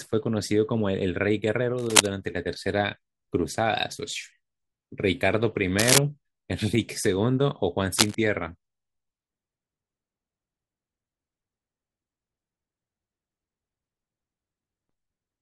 fue conocido como el, el rey guerrero du- durante la Tercera Cruzada, socio? ¿Ricardo primero, Enrique segundo o Juan sin tierra?